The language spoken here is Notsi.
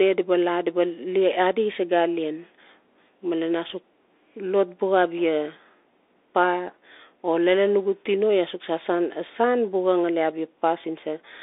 di ba la di ba le adi isagalen alen asuk lot buxa abia paa o lalan nugu tino aa suk xa san buxa ngali abia paa sin sa